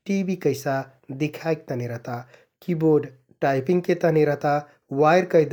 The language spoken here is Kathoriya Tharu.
टिभि कैसा दिखाइक तहनि रहता । किबोर्ड टाइपिङ्गके तहनि रहता, वाइर कहिदेउ